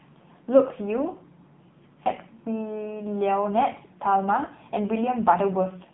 Loke Yew Edwy Lyonet Talma and William Butterworth